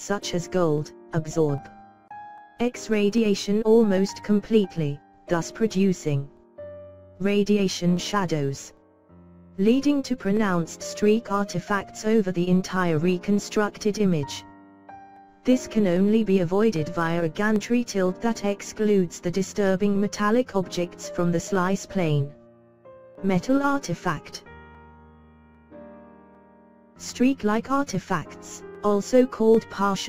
such as gold, absorb X radiation almost completely, thus producing radiation shadows, leading to pronounced streak artifacts over the entire reconstructed image. This can only be avoided via a gantry tilt that excludes the disturbing metallic objects from the slice plane. Metal artifact Streak-like artifacts, also called partial